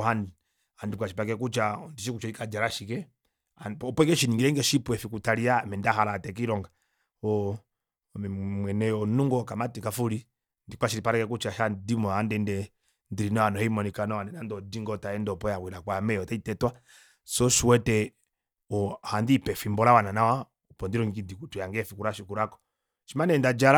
handi kwashilipaleke kutya ondishi kutya ohaikandjala shike opo aike shiningilenge shipu efiku taliya ame ndaha laate koilonga oo ame mwene omunhu ngoo wokamati kafuuli ohandi kwashilipaleke kutya eshi hadi dimo ohandeende dili nawa noihamonika nawa ndee nande odi ngoo tayeende opo yawilwa kwaame otaitetwa shoo osho uwete ohadiipe efimbo lawana nawa opo ndilongekide oikutu yange yefiku lashikulako shima nee ndadjala